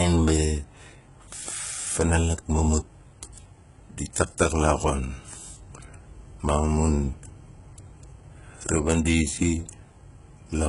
raaen be a f- f- f- naalak mumut ndi taaktaak la xon. Ma mun, ravin di izi la